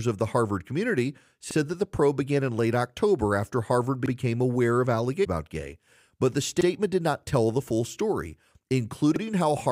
of the Harvard community said that the probe began in late October after Harvard became aware of allegations about Gay. But the statement did not tell the full story including how